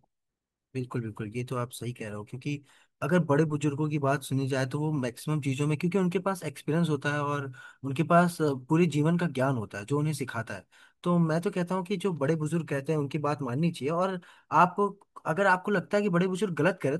बिल्कुल बिल्कुल ये तो आप सही कह रहे हो क्योंकि अगर बड़े बुजुर्गों की बात सुनी जाए तो वो मैक्सिमम चीज़ों में क्योंकि उनके पास एक्सपीरियंस होता है और उनके पास अ, पूरे जीवन का ज्ञान होता है जो उन्हें सिखाता है तो मैं तो कहता हूँ कि जो बड़े बुजुर्ग कहते हैं उनकी बात माननी चाहिए और आप अगर आपको लगता है कि बड़े बुजुर्ग गलत कह रहे हैं